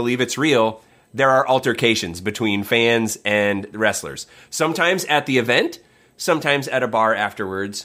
believe it's real, there are altercations between fans and wrestlers. Sometimes at the event, sometimes at a bar afterwards.